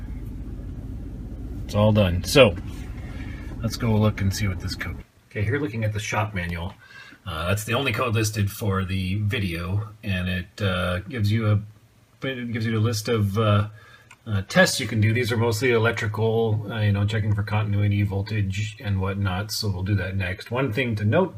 it's all done. So let's go look and see what this code Okay, here looking at the shop manual, uh, that's the only code listed for the video, and it uh, gives you a it gives you a list of uh, uh, tests you can do. These are mostly electrical, uh, you know, checking for continuity, voltage, and whatnot. So we'll do that next. One thing to note,